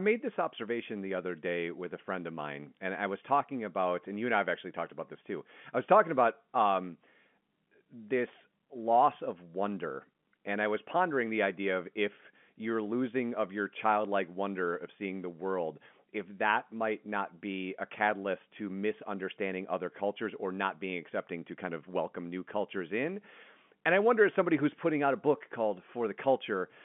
made this observation the other day with a friend of mine, and I was talking about, and you and I have actually talked about this too. I was talking about um, this loss of wonder and I was pondering the idea of if you're losing of your childlike wonder of seeing the world, if that might not be a catalyst to misunderstanding other cultures or not being accepting to kind of welcome new cultures in. And I wonder, as somebody who's putting out a book called For the Culture,